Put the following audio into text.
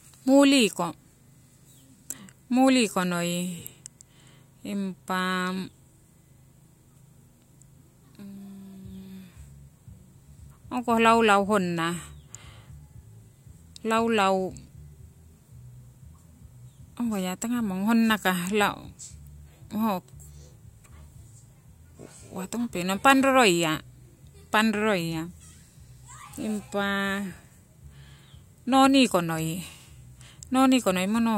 muli ko noi, impa ong ko laulau honna. Ong uwa ya tongupe nong? Pang doroi ya, panng doroi ya impa nonie ko noi. Nonie ko noi